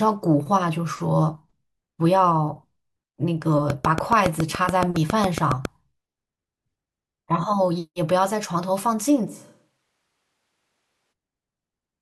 道古话就说，不要那个把筷子插在米饭上，然后也也不要在床头放镜子。